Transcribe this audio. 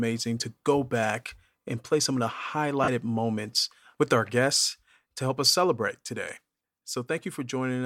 amazing to go back and play some of the highlighted moments with our guests to help us celebrate today. So, thank you for joining